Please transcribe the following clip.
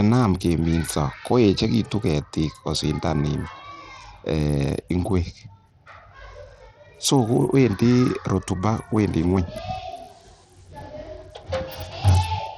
kenam keminso koechegitun ketik kosindan ingwek so kowendi rotuba wendi ng'weny.